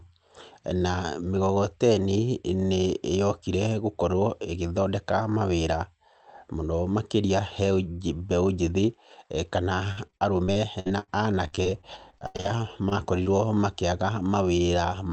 Na mĩgogoteni nĩyokire gũkorwo ĩgĩthondeka mawĩra mũno makĩria he mbeũ njĩthĩ, kana arũme na anake arĩa makorirwo makĩaga mawĩra